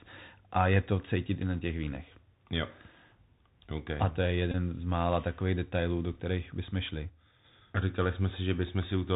A je to cítit i na těch vínech. Jo. Okay. A to je jeden z mála takových detailů, do kterých bychom šli. A říkali jsme si, že bychom si u toho